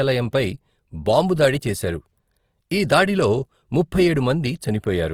కార్యాలయంపై బాంబు దాడి చేశారు, ఈ దాడిలో ముప్పై ఏడు మంది చనిపోయారు.